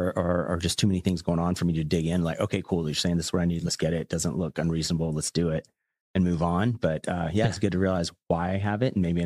or, or just too many things going on for me to dig in like okay cool you're saying this is what i need let's get it doesn't look unreasonable let's do it and move on but uh, yeah, yeah. it's good to realize why i have it and maybe